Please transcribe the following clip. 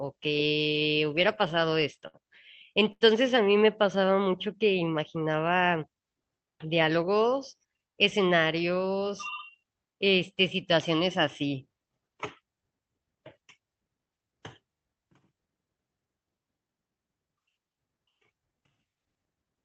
o que hubiera pasado esto. Entonces a mí me pasaba mucho que imaginaba diálogos, escenarios, este, situaciones así.